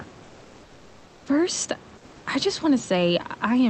First, I just want to say I